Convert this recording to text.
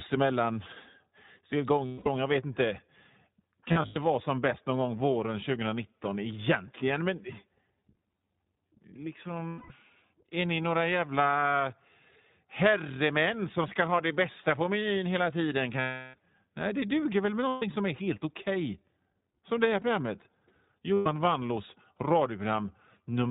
oss emellan still going strong. Jag vet inte. Kanske var som bäst någon gång våren 2019 egentligen, men liksom... Är ni några jävla herremän som ska ha det bästa på menyn hela tiden Nej, det duger väl med någonting som är helt okej. Okay. Som det här programmet. Johan Vanlos radioprogram nummer